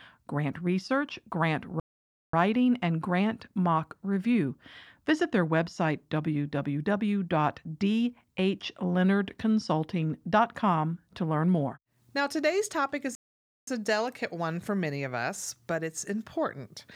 grant research, grant writing, and grant mock review. Visit their website www.dhleonardconsulting.com to learn more. Now, today's topic is a delicate one for many of us, but it's important.